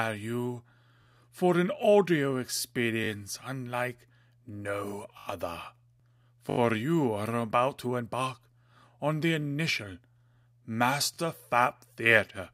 you for an audio experience unlike no other. For you are about to embark on the initial Master Fap Theatre